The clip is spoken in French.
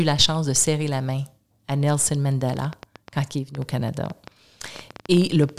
eu la chance de serrer la main à Nelson Mandela quand il est venu au Canada. Et le